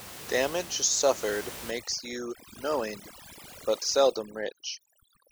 Damage suffered makes you knowing, but seldom rich.